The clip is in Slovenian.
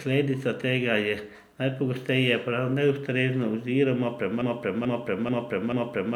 Posledica tega je najpogosteje prav neustrezno oziroma premalo